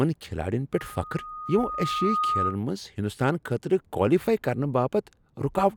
کھلاڑین پؠٹھ فخر یمو ایشیٲیی کھیلن منٛز ہنٛدوستان خٲطرٕ کوالیفاے کرنہٕ باپت رکاوٹہٕ